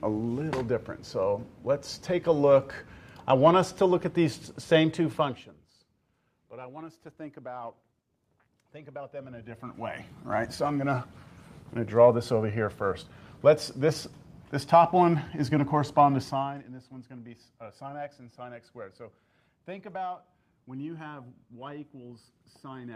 a little different. So let's take a look. I want us to look at these same two functions, but I want us to think about, think about them in a different way, right? So I'm gonna, I'm gonna draw this over here first. Let's, this, this top one is gonna correspond to sine, and this one's gonna be uh, sine x and sine x squared. So think about when you have y equals sine